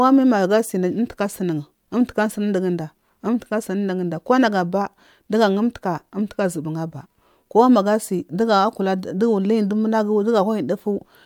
mi magu asi umtuka asumun umtuka asun mduguda umtuka asun mduguda ko nagu abar umtuka azubun aba koma mangu asi dugu uhyn dumunagu asa huwan dfu